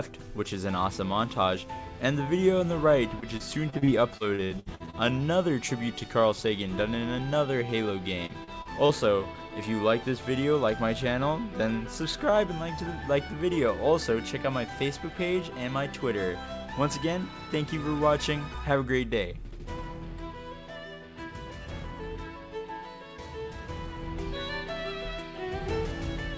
which is an awesome montage and the video on the right which is soon to be uploaded another tribute to Carl Sagan done in another Halo game also if you like this video like my channel then subscribe and like to the, like the video also check out my Facebook page and my Twitter once again thank you for watching have a great day